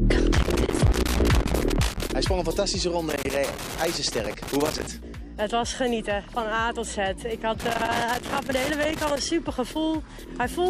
Hij sprong een fantastische ronde in ijzersterk. Hoe was het? Het was genieten, van A tot Z. Ik had, eh, het gaf me de hele week al een super gevoel. Hij voelde